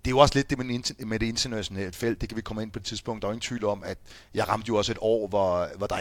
er jo også lidt det med, med det internationale felt, det kan vi komme ind på et tidspunkt. Der er jo ingen tvivl om, at jeg ramte jo også et år, hvor, hvor der